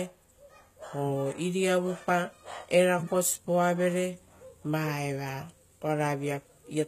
o iriavupa erako sipoavere, va eva oaraviaia